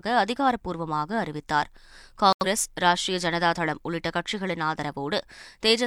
அதிகாரப்பூர்வமாக அறிவித்தார் காங்கிரஸ் ராஷ்டிரிய ஜனதா தளம் உள்ளிட்ட கட்சிகளின் ஆதரவோடு தேஜஸ்வி